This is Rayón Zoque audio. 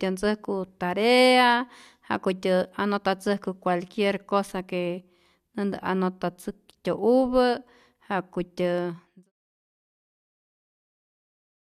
ntzäjku tarea, ja'kutyä anotatzäjku cualquier cosa que näntä anotatzäktyo'upä, ja'kutyä ntzäjku tumä carta, o